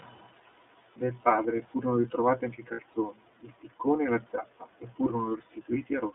Del padre furono ritrovati anche i calzoni , il piccone e la zappa , e furono restituiti a